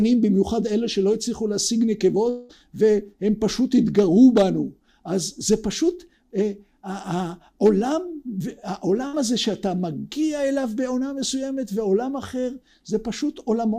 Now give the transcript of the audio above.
במיוחד אלה שלא הצליחו להשיג נקבות, והם פשוט התגרו בנו. אז זה פשוט אה, העולם, העולם הזה שאתה מגיע אליו בעונה מסוימת ועולם אחר זה פשוט עולמות